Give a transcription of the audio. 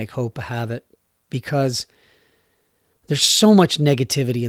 make hope a habit because there's so much negativity in